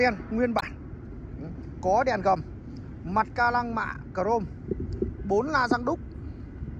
nguyên bản ừ, Có đèn gầm Mặt ca lăng mạ chrome 4 la răng đúc